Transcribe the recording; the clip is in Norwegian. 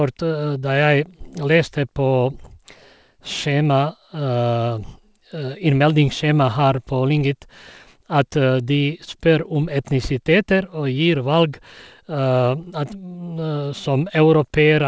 da jeg leste på skjema innmeldingsskjema her på Lingit at de spør om etnisiteter og gir valg at som europeer,